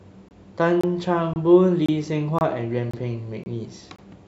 Tan Chan Boon Lee Seng Huat and Yuen Peng McNeice